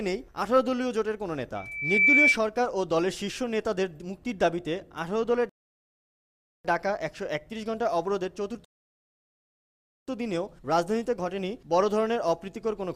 নেই আঠারো দলীয় জোটের কোনো নেতা নির্দলীয় সরকার ও দলের শীর্ষ নেতাদের মুক্তির দাবিতে আঠারো দলের ডাকা একশো একত্রিশ ঘন্টা অবরোধের চতুর্থ দিনেও রাজধানীতে ঘটেনি বড় ধরনের অপ্রীতিকর কোনো